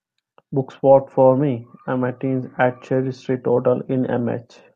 book spot for me and my teens at Cherry Street Hotel in MH